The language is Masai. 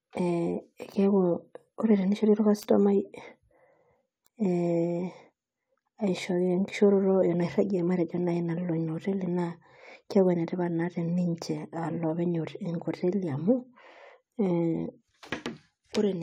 Ee keeku ore teneishori olkastomiai enkishooroto naaji matejo enairagie naaji, nalo Ina oteli, naa keeku enetipat naa te, ninche aa olopeny otii enkoteli amu, ore